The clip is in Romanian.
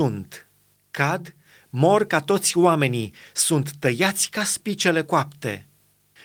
sunt. Cad, mor ca toți oamenii, sunt tăiați ca spicele coapte.